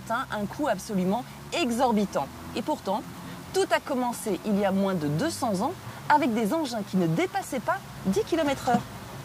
atteint un coût absolument exorbitant. Et pourtant, tout a commencé il y a moins de 200 ans avec des engins qui ne dépassaient pas 10 km/h.